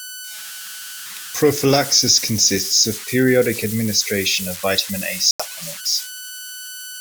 Prophylaxis consists of periodic administration of Vitamin A supplements.